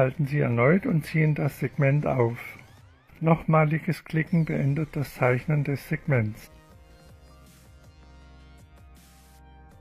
halten Sie erneut und ziehen das Segment auf. Nochmaliges Klicken beendet das Zeichnen des Segments.